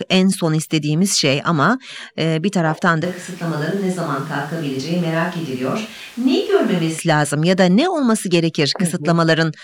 en son istediğimiz şey ama e, bir taraftan da kısıtlamaların ne zaman kalkabileceği merak ediliyor. Neyi görmemiz lazım ya da ne olması gerekir kısıtlamaların